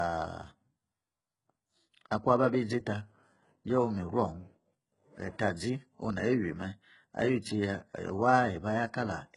akun abi zie ta yayom iruan ayi ta zi onw nayi wi me'. Ayu tse ya ayi waa' ye ba ayia kazi